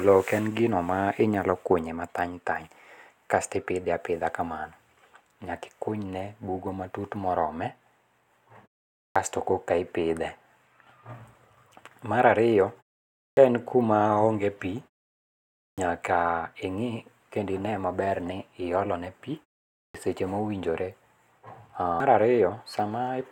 ok en gino ma inyalo kunye mathany thany kasto ipidhe apidha kamano. Nyaka ikunyne bugo matut morome, kasto koka ipidhe. Mar ariyo ,ka en kuma onge pi, nyaka ing'i kendo ine maber ni iolone pi e seche mowinjore. Mar ariyo, sama